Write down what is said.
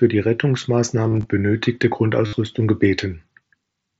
die Rettungsmaßnahmen benötigte Grundausrüstung gebeten.